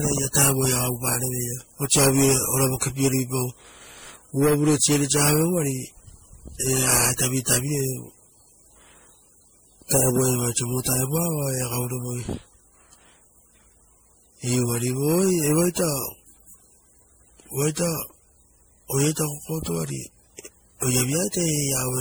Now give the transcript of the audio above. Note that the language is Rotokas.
era ira vutaiaa gaupa reveira, vosa ovure ora vokipie rui pauu, uva vure ava ruipau, ari era ragaita vi tavireve vuta iava oiso vo vuutaa vao oaia gaurevoi. Iuu ari oiraita kokotu ari, oira via ita eira aue